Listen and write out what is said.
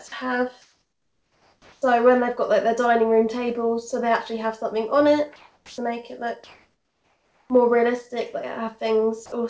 to have. So when they've got like their dining room tables, so they actually have something on it just to make it look more realistic, like have things all